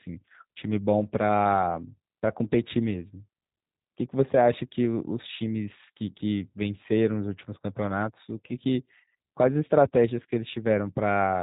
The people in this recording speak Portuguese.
assim, um time bom para para competir mesmo? O que que você acha que o- os times que, que venceram os últimos campeonatos, o que que quais as estratégias que eles tiveram para